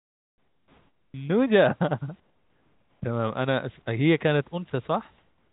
نوجا تمام أنا أس... هي كانت أنثى صح